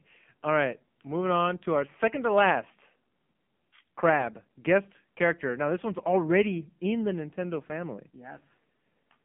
All right. Moving on to our second to last crab guest character. Now this one's already in the Nintendo family. Yes.